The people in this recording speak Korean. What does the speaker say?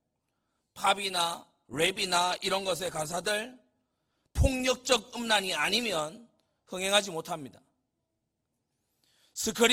팝이나 랩이나 이런 것의 가사들 폭력적 음란이 아니면 흥행하지 못합니다. 스크린에